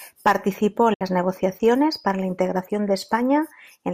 Participó en las negociaciones para la integración de España en